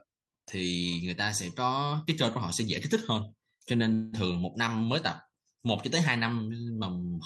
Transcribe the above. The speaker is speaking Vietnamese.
thì người ta sẽ có cái cơ của họ sẽ dễ kích thích hơn cho nên thường một năm mới tập một cho tới hai năm mà